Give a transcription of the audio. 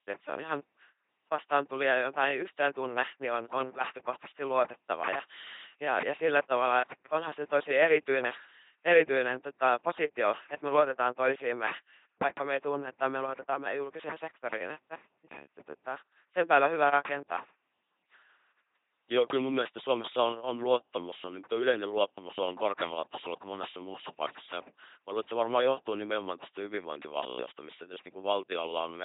että se on ihan vastaan tuli ja jotain yhtään tunne, niin on, on lähtökohtaisesti luotettava. Ja, ja, ja sillä tavalla onhan se tosi erityinen, erityinen tota, positio, että me luotetaan toisiimme, vaikka me ei tunneta, me luotetaan meidän julkiseen sektoriin. Että, että, että, tota, sen päällä on hyvä rakentaa. Joo, kyllä mun mielestä Suomessa on, on luottamus, on, niin yleinen luottamus on korkeammalla tasolla kuin monessa muussa paikassa. Ja mä luulen, että se varmaan johtuu nimenomaan tästä hyvinvointivaltiosta, missä tietysti niin valtiolla on